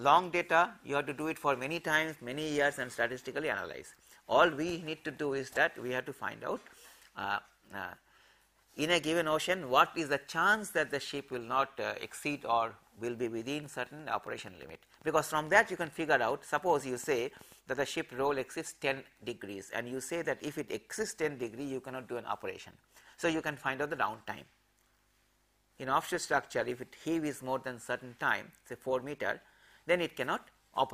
long data you have to do it for many times many years and statistically analyze. All we need to do is that we have to find out uh, uh, in a given ocean what is the chance that the ship will not uh, exceed or will be within certain operation limit because from that you can figure out suppose you say that the ship roll exceeds 10 degrees and you say that if it exceeds 10 degree you cannot do an operation. So, you can find out the downtime. In offshore structure if it heave is more than certain time say 4 meter then it cannot